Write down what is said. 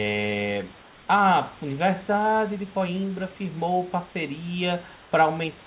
A Universidade de Coimbra firmou parceria para aumentar